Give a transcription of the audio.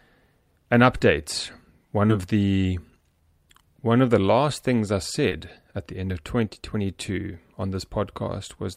an update. One of the one of the last things I said at the end of 2022 on this podcast was